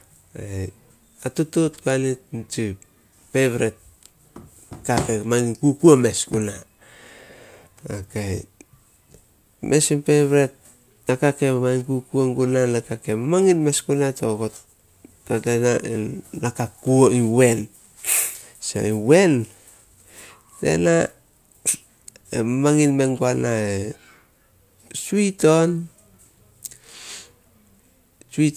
Ne tutuut guae nit nitsi peibret ka ke mangin kukuo mes guna. Mes in peibret naka ke mangin kukuo guna, naka ke mangin mes guna togo toae tena, na ka kuo in wen. So in wen, tena e mangin mengua na e swit on- swit